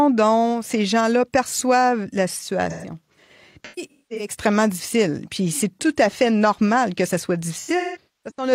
dont ces gens-là perçoivent la situation. Puis, c'est extrêmement difficile. Puis, c'est tout à fait normal que ça soit difficile parce qu'on a